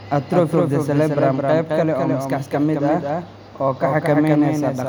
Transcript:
Atrophy of the cerebellum, qayb kale oo maskaxda ka mid ah oo xakameynaysa